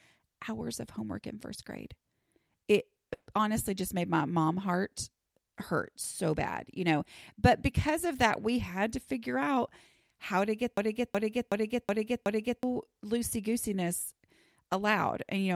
hours of homework in first grade. It honestly just made my mom heart hurt so bad, you know. But because of that, we had to figure out how to get no loosey goosiness allowed. And, you know,